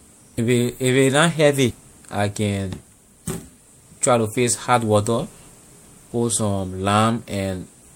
if a if a na heavy I can try to fix hot water put some lime and